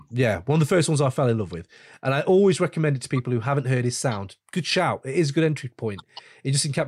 Yeah, one of the first ones I fell in love with. And I always recommend it to people who haven't heard his sound. Good shout. It is a good entry point. It just